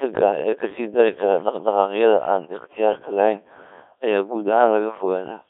ah ee ka sii dari kara dhaqdhaqaaqyada aan ikhtiyaarka lahayn ayaa guud ahaan laga fogaadaa.